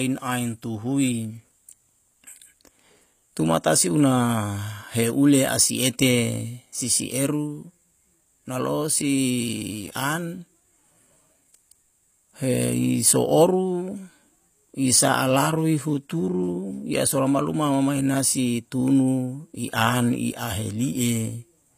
ain tuhui. tumata si una heule a siete si sieru nalo'o si an he iso'oru i sa'a laru i huturu yasola maluma mamae hinasi tunu i an i aheli'e